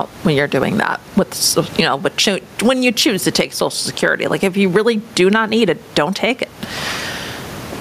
when you're doing that. With you know, with cho- when you choose to take Social Security, like if you really do not need it, don't take it.